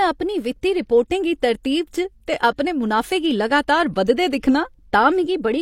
अपनी वित्ती रिपोर्टें गी तरतीब च ते अपने मुनाफे गी लगातार बधदे दिक्खनां तां मिगी बड़ी